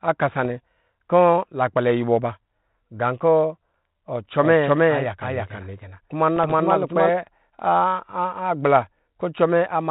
a kasa nnɛ kɔ la kpɛlɛ yubɔ ba gan kɔ ɔsɔ mɛ ayaka nnɛ kɛ na ku ma nna kutuma lukpɛ agbla kɔ kɔ cɔmɛ